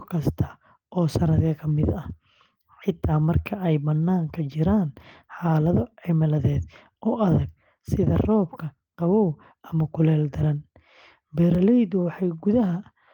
kasta oo sanadka ka mid ah, xitaa marka ay bannaanka jiraan xaalado cimiladeed oo adag sida roobab, qabow ama kuleyl daran. Beeraleydu waxay gudaha